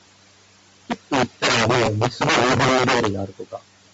ちょっと行ったらもうすごい日本の料理があるとか、